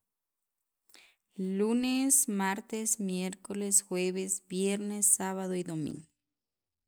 lunes, martes, miércoles, jueves, viernes, sábado y domingo.